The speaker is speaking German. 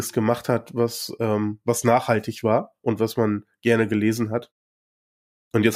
gemacht hat, was, ähm, was nachhaltig war und was man gerne gelesen hat. und jetzt